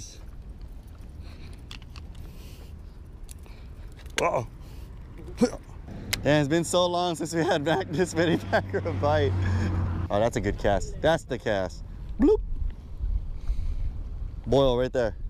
Whoa. Yeah, it's been so long since we had back this many packer of bite. Oh, that's a good cast. That's the cast. Bloop. Boil right there.